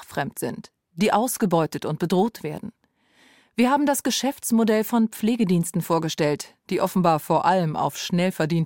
fachfremd sind, die ausgebeutet und bedroht werden. Wir haben das Geschäftsmodell von Pflegediensten vorgestellt, die offenbar vor allem auf schnell verdientes